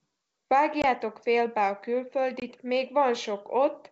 Vágjátok félbe a külföldit, még van sok ott,